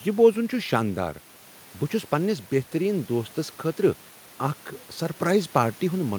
بوزن چھ شاندار! بہٕ چھس پننس بہترین دوستس خٲطرٕ اکھ سرپرائز پارٹی ہنٛد